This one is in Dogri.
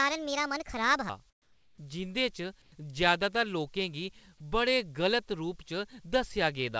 कारण मेरा मन खराब हा, जिं'दे च जैदातर लोकें गी बड़े गलत रूप च दस्सेआ गेदा